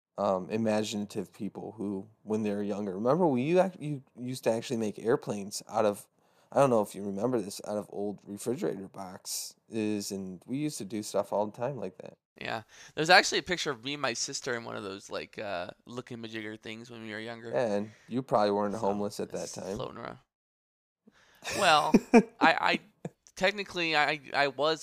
um, imaginative people who, when they were younger, remember when you act, you used to actually make airplanes out of, I don't know if you remember this, out of old refrigerator boxes, and we used to do stuff all the time like that. Yeah, there's actually a picture of me and my sister in one of those like uh, looking majigger things when we were younger. and you probably weren't so, homeless at that time. Floating around. Well, I, I technically I I was